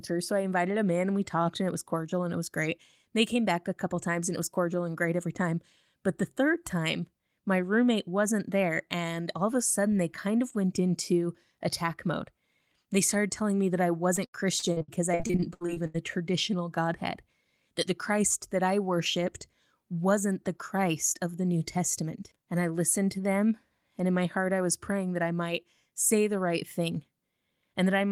through. So I invited them in and we talked, and it was cordial and it was great. They came back a couple times and it was cordial and great every time. But the third time, my roommate wasn't there, and all of a sudden, they kind of went into attack mode. They started telling me that I wasn't Christian because I didn't believe in the traditional Godhead that the Christ that I worshipped wasn't the Christ of the New Testament. And I listened to them, and in my heart I was praying that I might say the right thing and that I